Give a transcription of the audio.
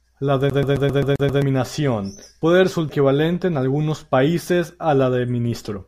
La denominación puede resultar equivalente en algunos países a la de ministro.